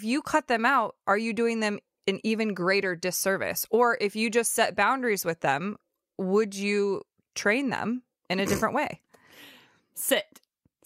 you cut them out, are you doing them an even greater disservice? Or if you just set boundaries with them, would you train them in a different way? Sit